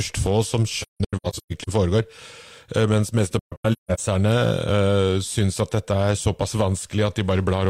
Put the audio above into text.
ytterst få som skjønner hva som egentlig foregår. Eh, mens mesteparten av leserne uh, syns at dette er såpass vanskelig at de bare blar